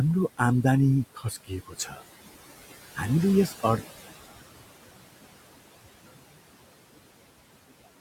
हाम्रो आम्दानी खस्किएको छ! हामीले यस अडचानलाई पार गर्नाका निम्ति रणनीतिहरू खोजेर निकाल्न